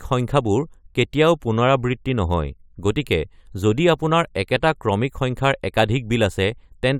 সংখ্যাবোৰ কেতিয়াও পুনৰাবৃত্তি নহয়, গতিকে যদি আপোনাৰ একেটা ক্ৰমিক সংখ্যাৰ একাধিক বিল আছে,